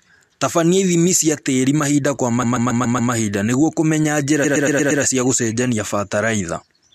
Tabania ithimi cia tĩri mahinda kwa mahinda nĩguo kũmenya njĩra cia gũcenjia bataraitha